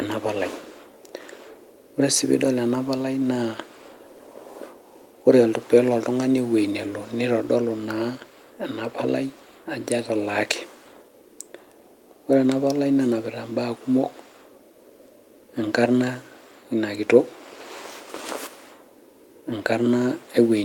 ena palai. Wore si piidol enapalai naa, wore peelo oltungani ewueji nelo nitodolu naa ena palai ajo etalaaki. Wore ena palai nenapita imbaa kumok, enkarna inia kitok, enkarna ewoji